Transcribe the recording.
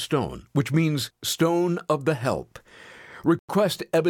stone, which means stone of the help. Request